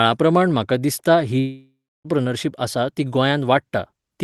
काळाप्रमाण म्हाका दिसता ही अंत्रोप्रेनोरशीप आसा ती गोयांत वाडटा.ती